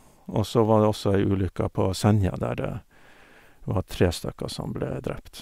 Og så var det også ei ulykke på Senja, der det var tre stykker som ble drept.